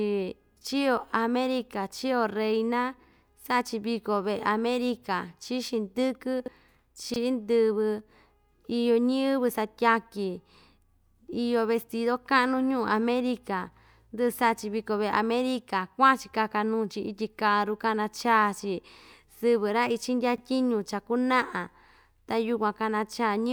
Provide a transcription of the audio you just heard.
chio america chio reyna saꞌa‑chi viko veꞌe america chiꞌi xindɨkɨ chiꞌi ndɨvɨ iyo ñiyɨvɨ satyaki iyo vestido kaꞌnu ñuꞌu america ndɨꞌɨ saꞌa‑chi viko veꞌe america kuaꞌa‑chi kakanuu‑chi ityi karu kanacha‑chi sɨvɨ ra‑ichindya tyiñu chakunaꞌa ta yukuan kanachaa